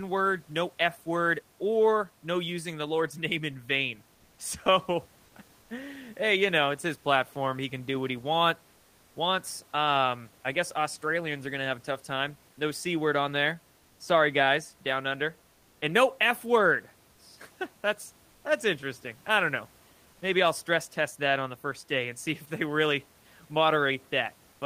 word, no F word, or no using the Lord's name in vain. So, hey, you know, it's his platform. He can do what he want wants. Um, I guess Australians are going to have a tough time. No C word on there. Sorry, guys, down under. And no F word. that's that's interesting. I don't know maybe I'll stress test that on the first day and see if they really moderate that.